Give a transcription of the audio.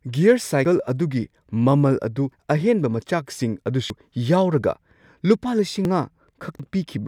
Gear cycle ꯑꯗꯨꯒꯤ ꯃꯃꯜ ꯑꯗꯨ ꯑꯍꯦꯟꯕ ꯃꯆꯥꯛꯁꯤꯡ ꯑꯗꯨꯁꯨ ꯌꯥꯎꯔꯒ ꯂꯨꯄꯥ ꯵,꯰꯰꯰ ꯈꯛꯇꯃꯛ ꯄꯤꯈꯤꯕ꯭ꯔꯣ?